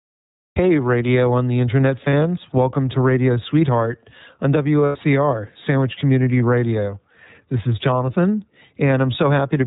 Hey, radio on the internet fans. Welcome to Radio Sweetheart on WSCR, Sandwich Community Radio. This is Jonathan, and I'm so happy to